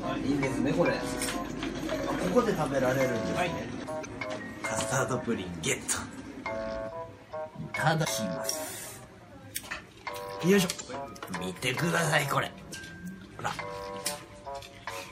円いいですねこれここで食べられるんですね、はい、カスタードプリンゲットいただきますよいしょ見てくださいこれほら